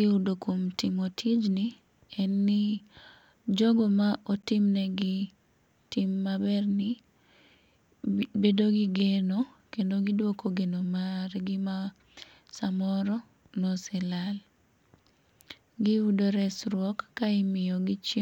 iyudo kuom timo tijni en ni jogo ma otim negi tim maberni bedo gi geno kendo giduoko geno margi ma samoro ne oselal imiyogi